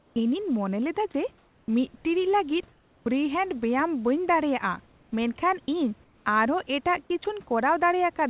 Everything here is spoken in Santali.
ᱤᱧᱤᱧ ᱢᱚᱱᱮ ᱞᱮᱫᱟ ᱡᱮ ᱢᱤᱫ ᱴᱤᱲᱤᱡ ᱞᱟᱹᱜᱤᱫ ᱯᱷᱨᱤ ᱦᱮᱱᱰ ᱵᱮᱭᱟᱢ ᱵᱟᱹᱧ ᱫᱟᱲᱮᱭᱟᱜᱼᱟ, ᱢᱮᱱᱠᱷᱟᱱ ᱤᱧ ᱟᱨᱦᱚᱸ ᱮᱴᱟᱜ ᱠᱤᱪᱷᱩᱧ ᱠᱚᱨᱟᱣ ᱫᱟᱲᱮ ᱟᱠᱟᱫᱟᱧ